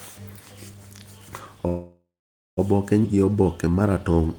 Oboke nigi oboke ma ratong' o